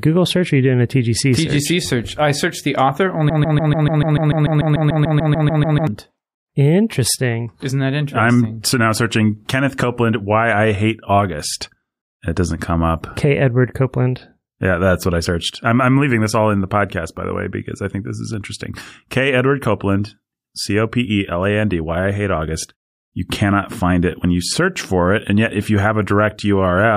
Google search or are you doing a TGC search? TGC search. I searched the author. Only Copeland. Interesting. Isn't that interesting? I'm so now searching Kenneth Copeland, Why I Hate August. It doesn't come up. K. Edward Copeland. Yeah, that's what I searched. I'm, I'm leaving this all in the podcast, by the way, because I think this is interesting. K. Edward Copeland, C O P E L A N D, Why I Hate August. You cannot find it when you search for it. And yet, if you have a direct URL